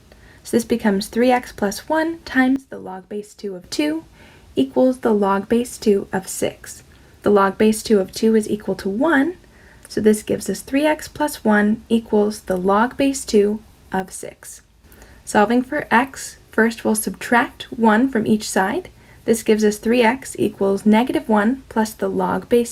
So this becomes 3x plus 1 times the log base 2 of 2 equals the log base 2 of 6. The log base 2 of 2 is equal to 1, so this gives us 3x plus 1 equals the log base 2 of 6. Solving for x, first we'll subtract 1 from each side. This gives us 3x equals negative 1 plus the log base